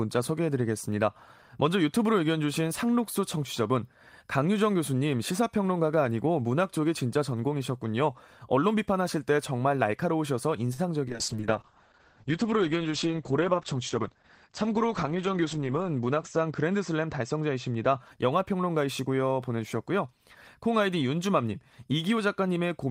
문자 소개해드리겠습니다. 먼저 유튜브로 의견 주신 상록수 청취자분 강유정 교수님 시사평론가가 아니고 문학 쪽이 진짜 전공이셨군요. 언론 비판하실 때 정말 날카로우셔서 인상적이었습니다. 유튜브로 의견 주신 고래밥 청취자분 참고로 강유정 교수님은 문학상 그랜드슬램 달성자이십니다. 영화평론가이시고요. 보내주셨고요. 콩아이디 윤주맘님, 이기호 작가님의